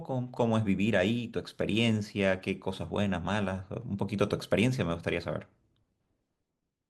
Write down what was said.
poco cómo es vivir ahí, tu experiencia, qué cosas buenas, malas, un poquito tu experiencia me gustaría saber.